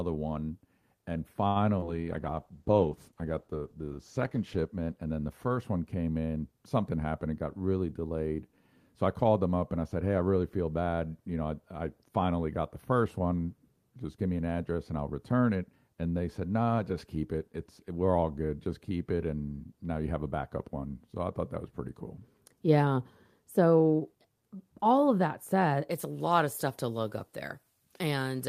one and finally I got both. I got the the second shipment and then the first one came in. Something happened. It got really delayed. So I called them up and I said, "Hey, I really feel bad. You know, I, I finally got the first one. Just give me an address and I'll return it." And they said, "Nah, just keep it. It's we're all good. Just keep it." And now you have a backup one. So I thought that was pretty cool. Yeah. So all of that said, it's a lot of stuff to lug up there. And uh,